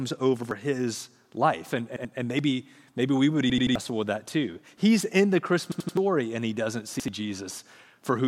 over his life. And, and, and maybe, maybe we would even wrestle with that too. He's in the Christmas story and he doesn't see Jesus for who